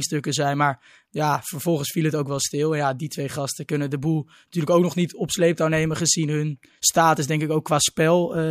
verlengstukken zijn. Maar ja, vervolgens viel het ook wel stil. En ja, die twee gasten kunnen de boel natuurlijk ook nog niet op sleeptouw nemen gezien hun status, denk ik, ook qua spel eh,